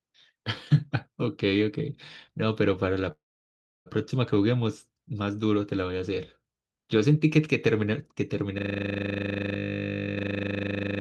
Ok, ok. No, pero para la próxima que juguemos, más duro te la voy a hacer. Yo sentí que, que terminé, que terminé